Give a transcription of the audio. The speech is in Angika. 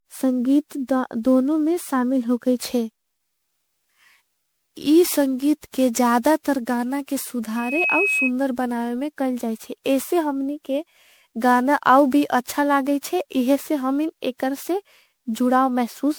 संगीत दोनों में सामिल होगाई चे इस। संगीत के ज़्यादा तर गाना के सुधारे आओ सुन्दर बनायों। में कल जाएचे इसे हमनी के गाना आओ भी अच्छा। लागेचे इहसे हमनी एकर से जुड़ाओ महसूस